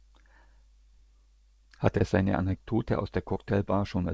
Hat er seine Anekdote aus der Cocktailbar schon